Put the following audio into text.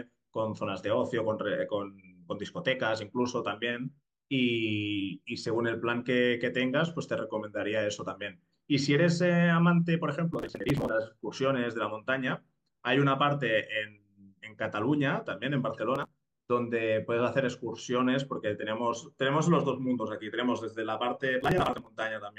con zonas de ocio, con, re- con, con discotecas incluso también y, y según el plan que, que tengas, pues te recomendaría eso también. Y si eres eh, amante, por ejemplo, del senderismo, de las excursiones, de la montaña, hay una parte en, en Cataluña, también en Barcelona, donde puedes hacer excursiones porque tenemos, tenemos los dos mundos aquí. Tenemos desde la parte playa y la parte montaña también.